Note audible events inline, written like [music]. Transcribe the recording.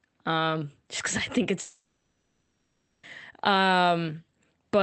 um, [laughs] just because I think it's Um,